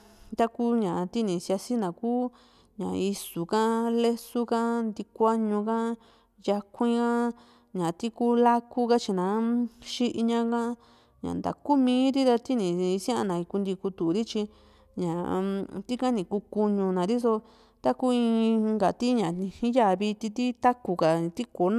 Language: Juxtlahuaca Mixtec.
taku ti ni siasi na ku isuu ka lesuu ka ntikuañu ka yakui´in ka ñati kuu láku katyina xiña ka ña ntakumiri ra ti ni isíana ni kunti nikuturi tyi ñaa-m tika ni ku kuuñu na riso ta inka ti ya vitika ti taku ka tikoo